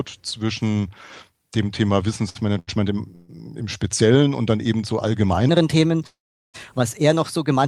zwischen dem Thema Wissensmanagement im, im Speziellen und dann eben zu allgemeineren Themen, was er noch so gemeint hat, weil wir ja gedacht haben, ja,